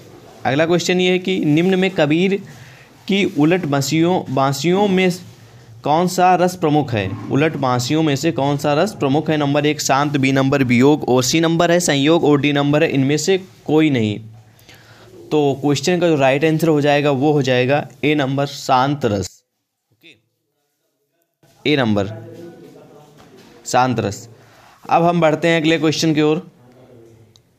अगला क्वेश्चन ये है कि निम्न में कबीर की उलट बांसियों बांसियों में कौन सा रस प्रमुख है उलट बांसियों में से कौन सा रस प्रमुख है नंबर एक शांत बी नंबर वियोग और सी नंबर है संयोग और डी नंबर है इनमें से कोई नहीं तो क्वेश्चन का जो राइट आंसर हो जाएगा वो हो जाएगा ए नंबर शांत रस ओके ए नंबर शांत रस अब हम बढ़ते हैं अगले क्वेश्चन की ओर